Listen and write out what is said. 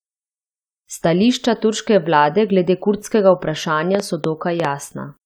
Stališča turške vlade glede kurdskega vprašanja so dokaj jasna.